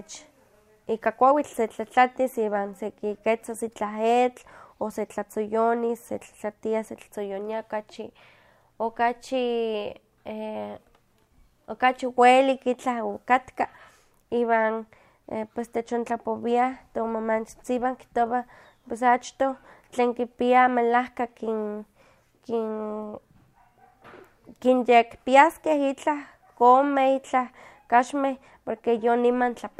ika kuawitl setlatlatis iwan sekiketzas itlah etl, o setlatzoyonis, setlatlatia setlatzoyonia okachi okachi okachi welik itlah okatka, iwan pues techontlapowiah tomamantzitziwan, pues ahctoh tlen kipia melahka kin- kin- kinyekpiaskeh itlah konmeh, itlah kaxmeh, porque yon niman